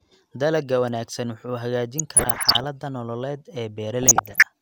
Dalagga wanaagsan wuxuu hagaajin karaa xaaladda nololeed ee beeralayda.